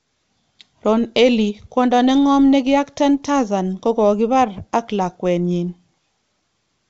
Ron Ely:Kwona negom nekiacten Tazarn kokokibar ak lakwenyin .